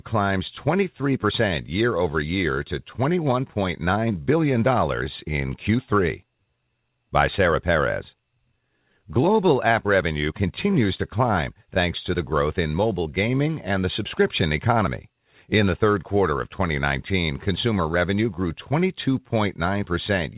climbs 23% year over year to $21.9 billion in Q3. By Sarah Perez. Global app revenue continues to climb thanks to the growth in mobile gaming and the subscription economy. In the third quarter of 2019, consumer revenue grew 22.9%